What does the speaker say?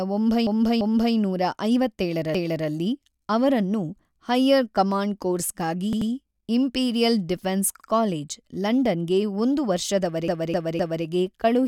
ಒಂಬೈನೂರ ಐವತ್ತೇಳರಲ್ಲಿ ಅವರನ್ನು, ಹೈಯರ್ ಕಮಾಂಡ್ ಕೋರ್ಸ್‌ಗಾಗಿ ಇಂಪೀರಿಯಲ್ ಡಿಫೆನ್ಸ್ ಕಾಲೇಜ್, ಲಂಡನ್‌ ಗೆ ಒಂದು ವರ್ಷದವರೆಗೆ